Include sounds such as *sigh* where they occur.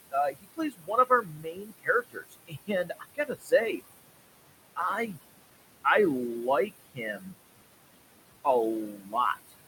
Uh, he plays one of our main characters, *laughs* and I gotta say, I I like him a lot,